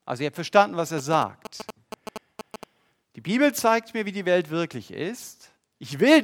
Also ihr habt verstanden, was er sagt. Die Bibel zeigt mir, wie die Welt wirklich ist. Ich will